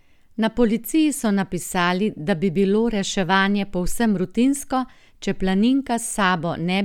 Na policiji so napisali, da bi bilo reševanje povsem rutinsko, če planinka s sabo ne